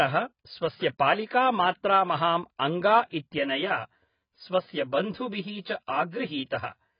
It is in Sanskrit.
स्वस्य पालिका मात्रा महाम् अङ्गा इत्यनया, स्वस्य बन्धुभिः च आगृहीतः,